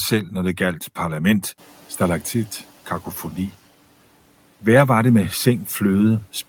selv, når det galt parlament, stalaktit, kakofoni. Hvad var det med seng, fløde,